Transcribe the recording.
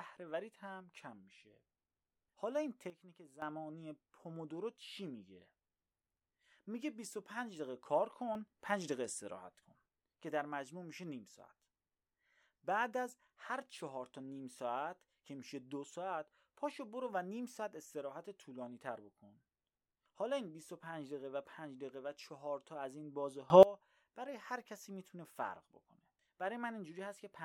بهرهوریت هم کم میشه حالا این تکنیک زمانی پومودورو چی میگه میگه 25 دقیقه کار کن 5 دقیقه استراحت کن که در مجموع میشه نیم ساعت بعد از هر چهار تا نیم ساعت که میشه دو ساعت پاشو برو و نیم ساعت استراحت طولانی تر بکن حالا این 25 دقیقه و 5 دقیقه و 4 تا از این بازه ها برای هر کسی میتونه فرق بکنه برای من اینجوری هست که